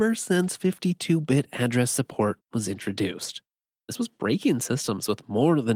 since 52 bit address support was introduced. This was breaking systems with more than